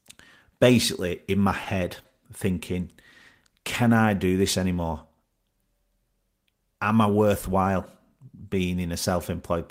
basically in my head thinking, can I do this anymore? Am I worthwhile being in a self employed